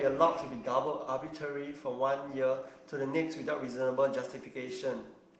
allowed to be doubled arbitrarily from one year to the next without reasonable justification